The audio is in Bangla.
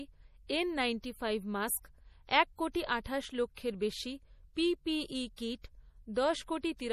এন নাইন্টিফাইভ মাস্ক, এক কোটি আঠাশ লক্ষের বেশি পিপিই কিট, দশ কোটি,